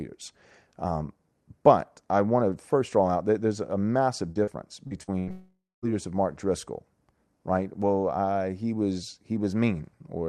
Um, but I want to first draw out that there's a massive difference between failures of Mark Driscoll, right? Well, uh, he was he was mean, or